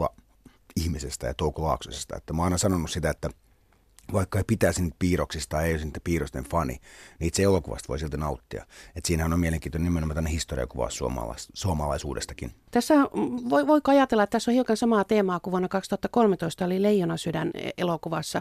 ihmisestä ja Touko Että mä oon aina sanonut sitä, että – vaikka ei pitäisi niitä piirroksista, ei olisi niitä piirrosten fani, niin itse elokuvasta voi silti nauttia. Et siinähän on mielenkiintoinen nimenomaan tämän historiakuvaus suomalais- suomalaisuudestakin. Tässä voi, voiko ajatella, että tässä on hiukan samaa teemaa kuin vuonna 2013 oli sydän elokuvassa,